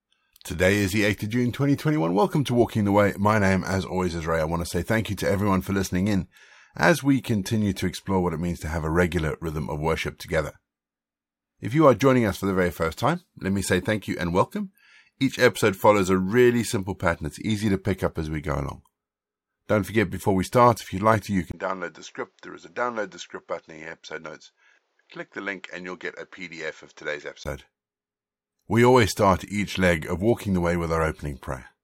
Today is the 8th of June 2021. Welcome to Walking the Way. My name, as always, is Ray. I want to say thank you to everyone for listening in as we continue to explore what it means to have a regular rhythm of worship together. If you are joining us for the very first time, let me say thank you and welcome. Each episode follows a really simple pattern. It's easy to pick up as we go along. Don't forget, before we start, if you'd like to, you can download the script. There is a download the script button in the episode notes. Click the link and you'll get a PDF of today's episode. We always start each leg of walking the way with our opening prayer.